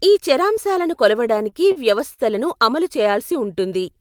ఈ చరాంశాలను కొలవడానికి వ్యవస్థలను అమలు చేయాల్సి ఉంటుంది.